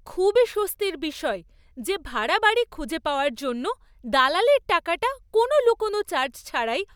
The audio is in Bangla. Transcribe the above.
খুবই স্বস্তির বিষয় যে ভাড়া বাড়ি খুঁজে পাওয়ার জন্য দালালির টাকাটা কোনও লুকোনো চার্জ ছাড়াই